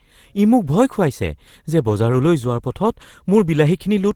ই মোক ভয় খুৱাইছে যে বজাৰলৈ যোৱাৰ পথত মোৰ বিলাহীখিনি